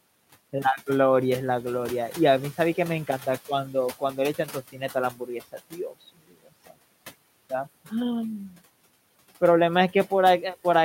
La gloria es la gloria. Y a mí, ¿sabes que me encanta? Cuando, cuando le echan tocineta a la hamburguesa. Dios mío, santa. El Problema es que por aquí, por